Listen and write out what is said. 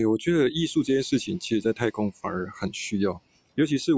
我觉得艺术这件事情，其实在太空反而很需要，尤其是我